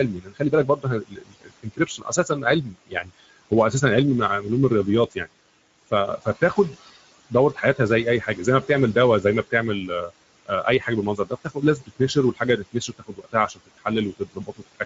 علمي يعني خلي بالك برضه الانكريبشن اساسا علم يعني هو اساسا علم من علوم الرياضيات يعني فبتاخد دوره حياتها زي اي حاجه زي ما بتعمل دواء زي ما بتعمل آه، اي حاجه بالمنظر ده بتاخد لازم تتنشر والحاجه تتنشر تاخد وقتها عشان تتحلل وتتظبط وتتاكد